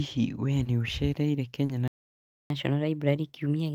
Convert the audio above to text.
Hihi wee nĩ ũcereire Kenya National Library kiumia